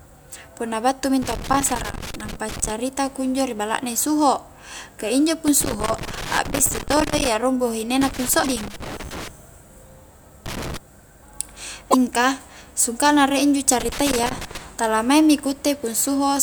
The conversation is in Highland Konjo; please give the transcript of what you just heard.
punna battu mi intu appasara, nampa accarita kunjo ri balla na i suho ka injo pung suho a besti todo i akrung bahinenna pung sodding mingka sungka na riek injo caritayya tala maing mi ku utte pung suho